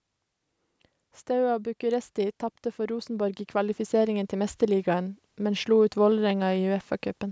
Steaua Bucuresti tapte for Rosenborg i kvalifiseringen til mesterligaen, men slo ut Vålerenga i UEFA-cupen.